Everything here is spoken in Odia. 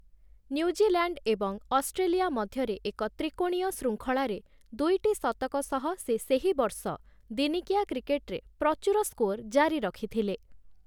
ନ୍ୟୁଜିଲାଣ୍ଡ ଏବଂ ଅଷ୍ଟ୍ରେଲିଆ ମଧ୍ୟରେ ଏକ ତ୍ରିକୋଣୀୟ ଶୃଙ୍ଖଳାରେ ଦୁଇଟି ଶତକ ସହ, ସେ ସେହି ବର୍ଷ ଦିନିକିଆ କ୍ରିକେଟରେ ପ୍ରଚୁର ସ୍କୋର୍‌ ଜାରି ରଖିଥିଲେ ।